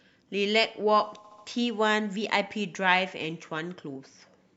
Lilac Walk T One V I P Drive and Chuan Close